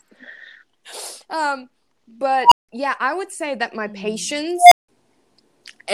um, but yeah, I would say that my mm. patience